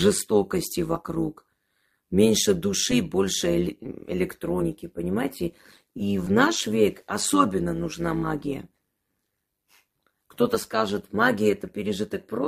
жестокости вокруг, меньше души, больше электроники, понимаете? И в наш век особенно нужна магия – кто-то скажет, магия – это пережиток